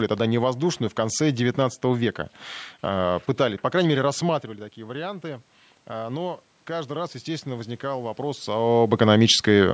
тогда не воздушную, в конце 19 века. Пытались, по крайней мере, рассматривали такие варианты, но каждый раз, естественно, возникал вопрос об экономической